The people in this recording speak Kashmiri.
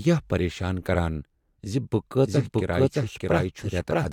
پریشان كران زِ بہٕ کٲژاہ کرایہ چھس پرٛیتھ ریتہٕ